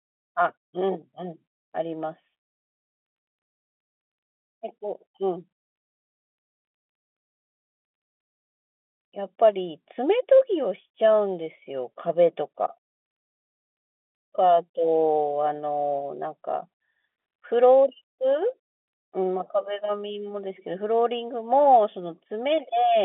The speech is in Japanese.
あ、うん、うん、あります。結構、うん。やっぱり、爪研ぎをしちゃうんですよ。壁とか。あと、あの、なんか、フローリング、うん、まあ、壁紙もですけど、フローリングも、その爪で、